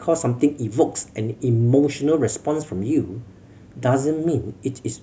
because something evokes an emotional response from you doesn't mean it is